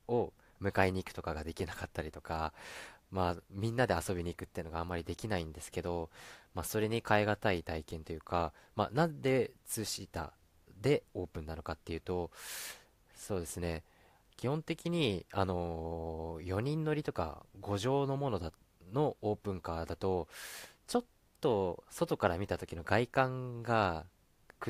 を迎えに行くとかができなかったりとか、まあ、みんなで遊びに行くっていうのがあんまりできないんですけど、まあ、それに代えがたい体験というか、まあ、なんでツーシーターでオープンなのかっていうと、そうですね、基本的に、あの4人乗りとか5乗のものだのオープンカーだと、ちょっと外から見た時の外観が